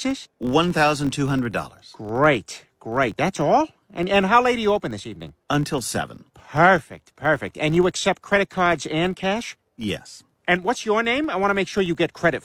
this? $1,200. Great, great. That's all? And, and how late do you open this evening? Until 7. Perfect, perfect. And you accept credit cards and cash? Yes. And what's your name? I want to make sure you get credit